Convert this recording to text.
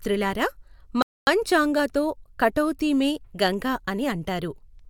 మిత్రులారా, మన్ చంగాతో కఠౌతీ మే గంగా అని అంటారు.